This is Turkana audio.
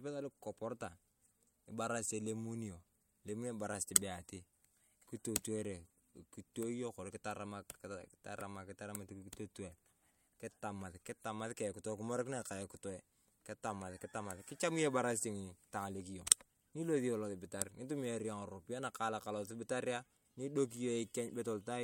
ng’asain na kikoporeta, ibarasit elemunio, elemunio ibarasit abee atii kitotore, kitotore kori kitaramak kitaramak kitaramak kitotore, kitamas kitamas kaa ekitoe. Kimorikinae kaa ekitoe kitamus kitamus. Kicham yong ibarasit ng’ini, kitang’alek yong. Nyilosi yong losibitar, nyitumiari yong ng’aropiyae nakalak alosibitaria, nyidoki yong ikeny toloto be toloto ai